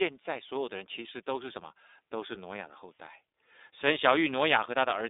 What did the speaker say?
现在所有的人其实都是什么？都是挪亚的后代。神小玉挪亚和他的儿